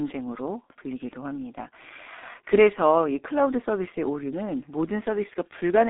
전쟁으로 불리기도 합니다. 그래서 이 클라우드 서비스의 오류는 모든 서비스가 불가능해질